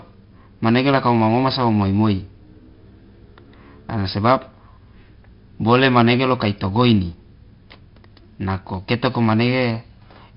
manege la kawo mangomasa wa moi- moi sebab bole manege lo kai togoini nako ketoko manege